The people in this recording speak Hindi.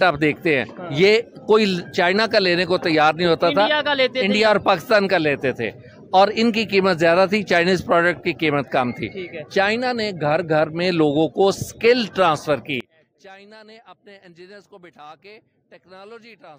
आप देखते हैं हाँ। ये कोई चाइना का लेने को तैयार नहीं होता था इंडिया और पाकिस्तान का लेते थे और इनकी कीमत ज़्यादा थी चाइनीज़ प्रोडक्ट की कीमत कम थी चाइना ने घर घर में लोगों को स्किल ट्रांसफ़र की चाइना ने अपने इंजीनियर्स को बिठा के टेक्नोलॉजी ट्रांसफ़र